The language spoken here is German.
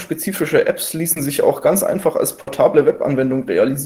plattformspezifische Apps ließen sich auch ganz einfach als portable Webanwendung realisieren.